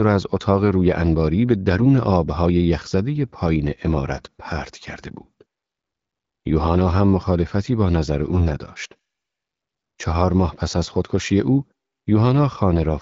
را از اتاق روی انباری به درون آبهای یخزده پایین امارت پرت کرده بود. یوهانا هم مخالفتی با نظر او نداشت. چهار ماه پس از خودکشی او، یوهانا خانه را